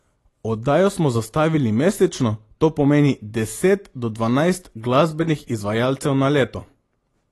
Oddajo smo zastavili mesečno, to pomeni deset do dvanajst glasbenih izvajalcev na leto.